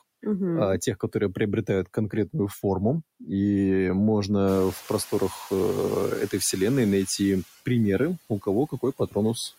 угу. о а, тех, которые приобретают конкретную форму. И можно в просторах э, этой вселенной найти примеры, у кого какой патронус